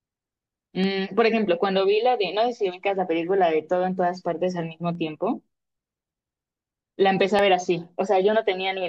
Mm, por ejemplo, cuando vi la de, no sé si ubicas la película de todo en todas partes al mismo tiempo, la empecé a ver así. O sea, yo no tenía ni